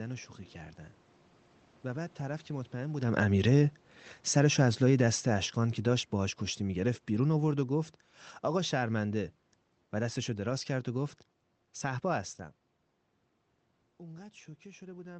و شوخی کردن و بعد طرف که مطمئن بودم امیره سرش از لای دست اشکان که داشت باهاش کشتی میگرفت بیرون آورد و گفت آقا شرمنده و دستشو دراز کرد و گفت صحبا هستم اونقدر شوکه شده بودم